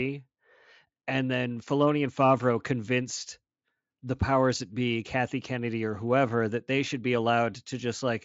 and then Filoni and Favreau convinced the powers that be, Kathy Kennedy or whoever, that they should be allowed to just like